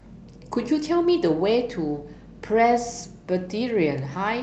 Could YOU Tell Me The Way to Presbyterian High